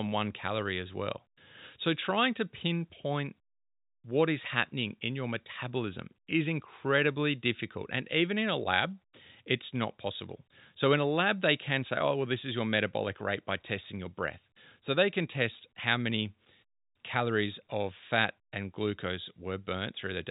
one calorie as well. So trying to pinpoint what is happening in your metabolism is incredibly difficult. And even in a lab, it's not possible. So in a lab, they can say, oh, well, this is your metabolic rate by testing your breath. So they can test how many calories of fat and glucose were burnt through the